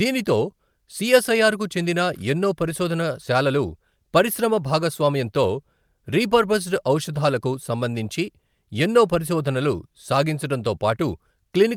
దీనితో C S I R కు చెందిన ఎన్నోపరిశోధన శాలలు పరిశ్రమ భాగస్వామ్యంతో రీపర్పస్డ్ ఔషధాలకు సంబంధించి ఎన్నో పరిశోధనలు సాగించడంతోపాటు క్లినికల్